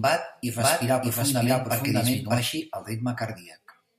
tombat i respirar profundament perquè disminueixi el ritme cardíac.